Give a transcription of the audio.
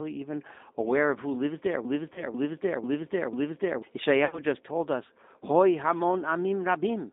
even aware of who lives We Yeshayahu just told us, Hoi hamon amim rabim.